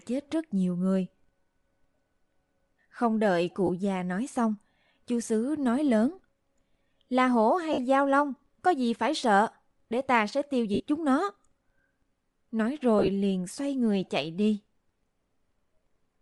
chết rất nhiều người." Không đợi cụ già nói xong, chu xứ nói lớn là hổ hay giao long, có gì phải sợ, để ta sẽ tiêu diệt chúng nó. Nói rồi liền xoay người chạy đi.